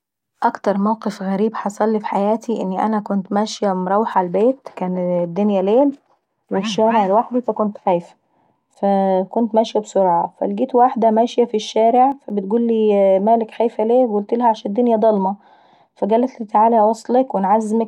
اكتر موقف غريب حصلي في حياتي ان انا كنت ماشية مروحة البيت والدنيا ليل <صوت هزاز تليفون>والساعة واحدة فكنت خايفي. وماشية بسرعة. فلقيت واحدة ماشية في الشارع بتقولي مالك خايفة ليه، فقلتلها عشان الدنيا ضلمة. فقالتلي تعال انوصلك او انعزمك